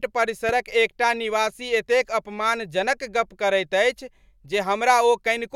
परिसरक एकटा निवासी एतेक अपमानजनक गप करैत अछि जे हमरा ओ कनिको